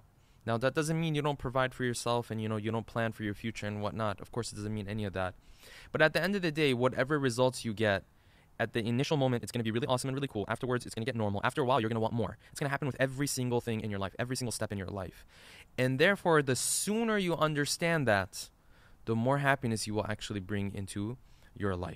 Now, that doesn't mean you don't provide for yourself and you know you don't plan for your future and whatnot. Of course, it doesn't mean any of that. But at the end of the day, whatever results you get, at the initial moment, it's going to be really awesome and really cool. Afterwards, it's going to get normal. After a while, you're going to want more. It's going to happen with every single thing in your life, every single step in your life. And therefore, the sooner you understand that, the more happiness you will actually bring into your life.